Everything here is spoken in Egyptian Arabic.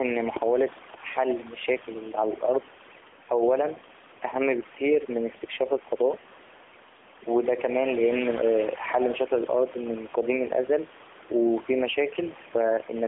إن محاولة حل مشاكل اللي على الأرض أولا أهم بكتير من إستكشاف الفضاء وده كمان لأن حل مشاكل الأرض من قديم الأزل وفيه مشاكل فا إنك